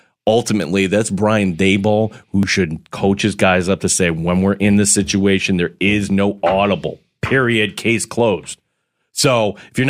ultimately that's Brian Daboll who should coach his guys up to say when we're in this situation, there is no audible. Period. Case closed. So if you're